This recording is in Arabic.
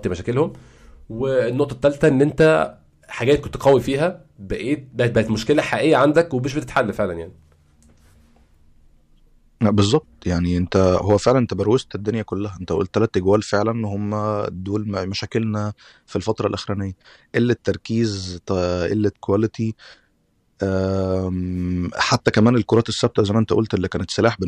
مشاكلهم والنقطه الثالثه ان انت حاجات كنت قوي فيها بقيت بقت مشكله حقيقيه عندك ومش بتتحل فعلا يعني بالظبط يعني انت هو فعلا انت بروزت الدنيا كلها انت قلت ثلاث اجوال فعلا هم دول مشاكلنا في الفتره الاخرانيه قله تركيز قله كواليتي حتى كمان الكرات الثابته زي ما انت قلت اللي كانت سلاح